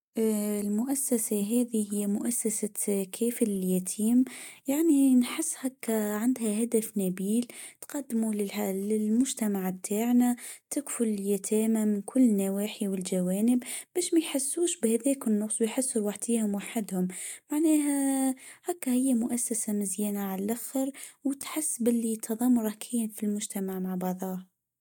المؤسسه هذه هي مؤسسة كافل اليتيم. يعني نحس هكا عندها هدف نبيل تقدموا لل- للمجتمع بتاعنا تكفل اليتيمى من كل نواحي والجوانب باش ما يحسوش بهذاك النجص ويحسوا لوحديهم وحدهم. معناه هكا هي مؤسسه مزيانه علي اخر وتحس باللي تضمره كين في المجتمع مع بعضها.